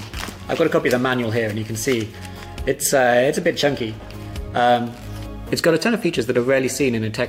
I've got a copy of the manual here and you can see it's, uh, it's a bit chunky. Um, it's got a ton of features that are rarely seen in a text